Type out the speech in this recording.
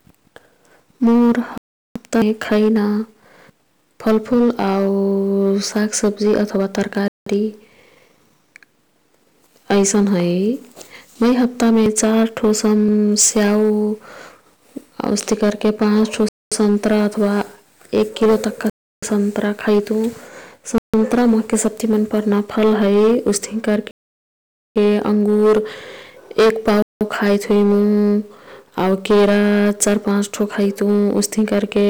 मोर् हप्तामे खैना फलफुल आऊ साग सब्जी अथवा तरकारी ऐसन है। मैं हप्तामे चार ठो सम स्याउ ,उस्तिही कर्के पाँच ठो सन्तरा अथवा एक किलो तक्का सन्तरा खैतुं। सन्तरा मोह्के सब्ति मनपर्ना फल है। उस्तिही कर्के अंगुर एक पाऊ खाईत् हुइमु। आऊ केरा चार पाँच ठो खैतुं। उस्तिही कर्के